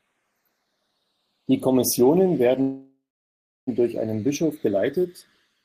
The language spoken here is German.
Die Kommissionen werden durch einen Bischof geleitet,